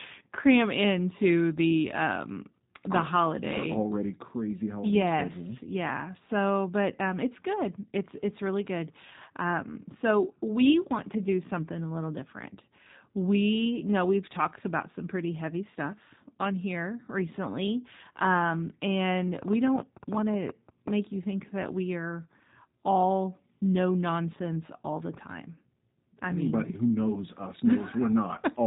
cram into the um the holiday already crazy holiday. Yes, schedule. yeah. So, but um, it's good. It's it's really good. Um, so we want to do something a little different. We know we've talked about some pretty heavy stuff on here recently, um, and we don't want to make you think that we are all no nonsense all the time. I Anybody mean, who knows us knows we're not